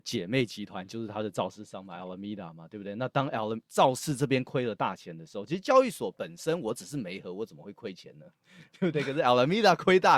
姐妹集团就是他的造市商嘛，Alameda 嘛，对不对？那当 Al 造市这边亏了大钱的时候，其实交易所本身我只是没和，我怎么会亏钱呢？对不对？可是 Alameda 亏大